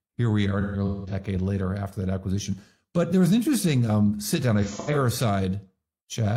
Here we are nearly a decade later after that acquisition. But there was an interesting um, sit down, a fireside chat.